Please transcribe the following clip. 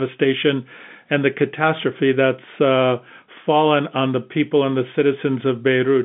devastation and the catastrophe that's uh, fallen on the people and the citizens of Beirut.